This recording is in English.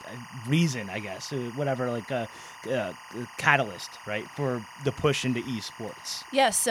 uh, reason, I guess, uh, whatever, like a, uh, a, catalyst, right, for the push into esports? Yeah,